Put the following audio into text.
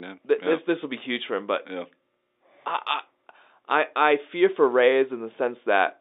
name. Th- yeah. This this will be huge for him, but yeah. I, I I fear for Reyes in the sense that